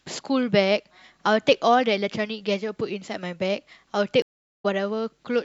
school bag I'll take all the electronic gadget put inside my bag I'll take whatever clothes